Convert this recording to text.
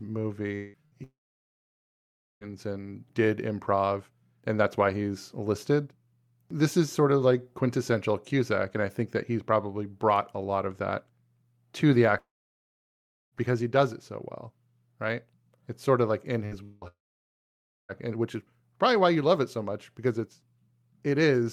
movie, lines and did improv, and that's why he's listed. This is sort of like quintessential Cusack, and I think that he's probably brought a lot of that to the actual because he does it so well, right? It's sort of like in his wheelhouse, and which is probably why you love it so much because it's it is